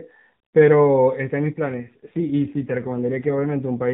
pero está en mis planes. Sí, y sí, te recomendaría que obviamente un país